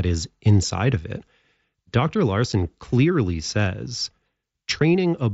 is inside of it. Dr. Laursen clearly says training